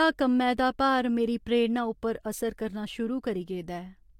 कम्मै दा भार मेरी प्रेरणा उप्पर असर करना शुरू करी गेदा ऐ।